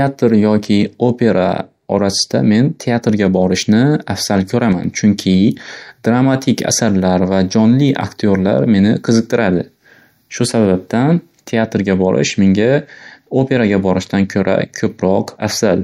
Teatr yoki opera orasida men teatrga borishni afzal koʻraman. Chunki dramatik asarlar va jonli aktyorlar meni qiziqtiradi. Shu sababdan teatrga borish menga operaga borishdan ko'ra ko'proq afzal.